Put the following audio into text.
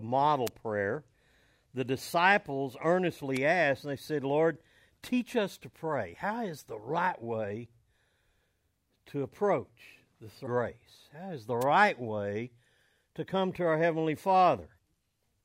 model prayer. The disciples earnestly asked, and they said, Lord, teach us to pray. How is the right way to approach the throne grace? How is the right way to come to our Heavenly Father?